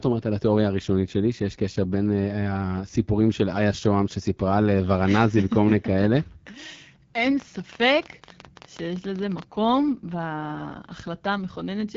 את אומרת על התיאוריה הראשונית שלי, שיש קשר בין הסיפורים של איה שוהם שסיפרה על וכל מיני כאלה? אין ספק שיש לזה מקום בהחלטה המכוננת